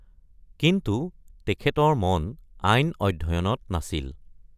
কিন্তু তেখেতৰ মন আইন অধ্যয়নত নাছিল।